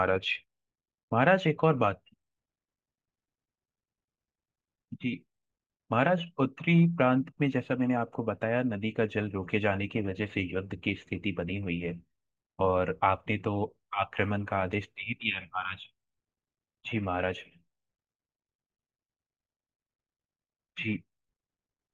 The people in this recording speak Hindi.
महाराज महाराज एक और बात जी महाराष्ट्र उत्तरी प्रांत में जैसा मैंने आपको बताया नदी का जल रोके जाने की वजह से युद्ध की स्थिति बनी हुई है और आपने तो आक्रमण का आदेश दे दिया है महाराज जी महाराज जी